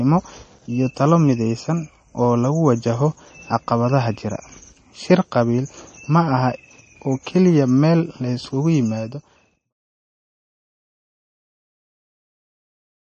iyo talo mideysan oo lagu wajaho caqabadaha jira. Shir qabiil ma aha oo keliya meel la iskugu yimaado, balse waa dhaxal taariikhi ah